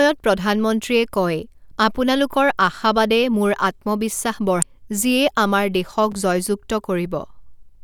প্ৰধানমন্ত্ৰীয়ে কয়, আপোনালোকৰ আশাবাদে মোৰ আত্মবিশ্বাস বঢ়াই যিয়ে আমাৰ দেশক জয়যুক্ত কৰিব।